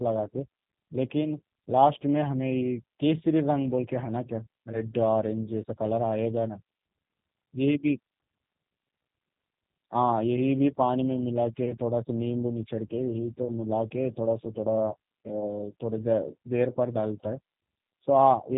लगाते लेकिन लास्ट में हमें ये केसरी रंग बोल के है ना क्या रेड ऑरेंज जैसा कलर आएगा ना यही भी हाँ यही भी पानी में मिला के थोड़ा सा नींबू निचड़ के यही तो मिला के थोड़ा सा थोड़ा अ, थोड़ी देर देर पर डालता है सो हाँ